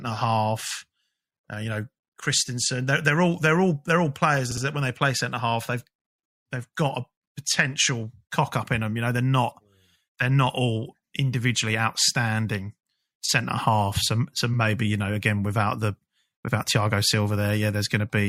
half. Uh, you know, Christensen, they're, they're all they're all they're all players that when they play centre half, they've they've got a potential cock up in them. You know, they're not mm. they're not all individually outstanding centre half. So so maybe you know again without the without Thiago Silva there, yeah, there's going to be